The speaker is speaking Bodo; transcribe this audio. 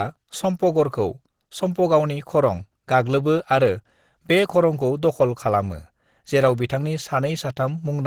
समपगड़खौ (सामपगावनि खरं) गाग्लोबो आरो बे खरंखौ दख'ल खलामो जेराव बिथांनि सानै-साथाम